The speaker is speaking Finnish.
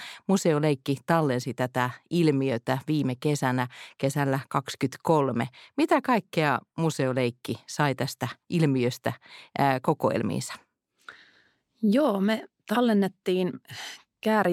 Museoleikki tallensi tätä ilmiötä viime kesänä, kesällä 23. Mitä kaikkea Museoleikki sai tästä ilmiöstä ää, kokoelmiinsa? Joo, me tallennettiin